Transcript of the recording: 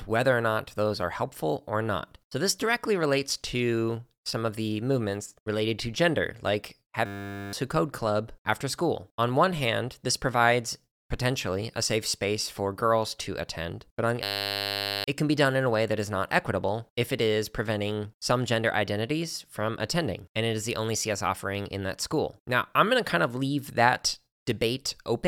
whether or not those are helpful or not. So this directly relates to some of the movements related to gender, like having Who Code Club after school. On one hand, this provides potentially, a safe space for girls to attend. But on the it can be done in a way that is not equitable if it is preventing some gender identities from attending, and it is the only CS offering in that school. Now, I'm going to kind of leave that debate open.